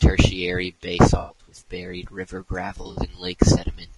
Tertiary basalt with buried river gravels and lake sediments.